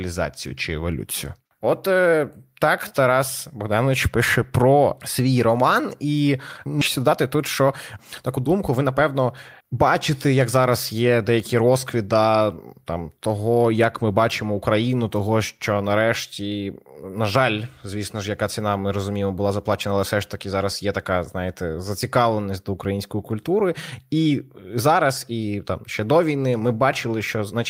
цивілізацію чи еволюцію. От е, так Тарас Богданович пише про свій роман, і мені хочеться додати тут, що таку думку ви напевно бачите, як зараз є деякі розквіда там того, як ми бачимо Україну, того що нарешті на жаль, звісно ж, яка ціна, ми розуміємо, була заплачена, але все ж таки зараз є така, знаєте, зацікавленість до української культури. І зараз, і там ще до війни, ми бачили, що